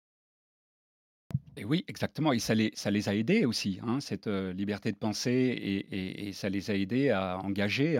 Et oui, exactement. Et ça les, ça les a aidés aussi, hein, cette liberté de penser, et, ça les a aidés à engager